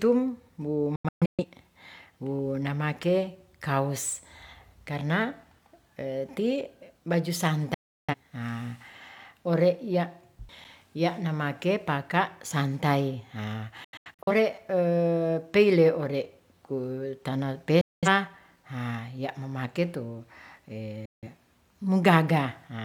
maitum mu manei wu namake kaus. karna ti baju santai ore' ya, ya namake paka santai ore' peile ore' ku tana pesta haa ya mamake tu munggaga.